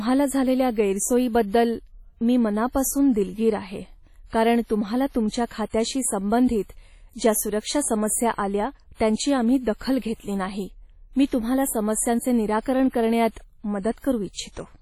तुम्हाला झालेल्या गैरसोयीबद्दल मी मनापासून दिलगीर आहे, कारण तुम्हाला तुमच्या खात्याशी संबंधित ज्या सुरक्षा समस्या आल्या त्यांची आम्ही दखल घेतली नाही. मी तुम्हाला समस्यांचे निराकरण करण्यात मदत करू इच्छितो.